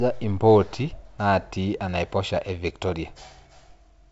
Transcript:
impooti natii enaiposha e Victoria